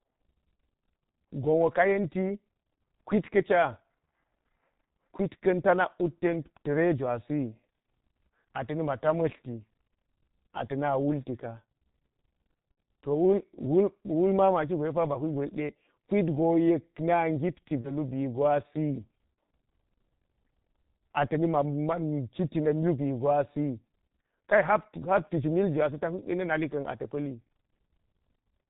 Gonwo kan yenti ƙuit kaca, kuit kan tanal wul ten ta̱re kaca kan tanak wul ten ta̱re juyasi atana ma ta mgirti a tana multika to wul mul mamaki gwedepa ba huikgo yekda kuit go yekna gipti lubi gwasi atinama citi na lubi gwasi kai hab habtiji miuljwasi ta huikde na nalikan ata pali.